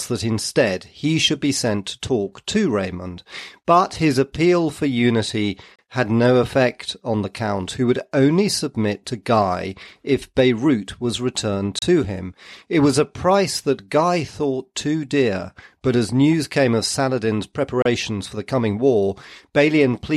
that instead he should be sent to talk to Raymond, but his appeal for unity had no effect on the Count, who would only submit to Guy if Beirut was returned to him. It was a price that Guy thought too dear, but as news came of Saladin's preparations for the coming war, Balian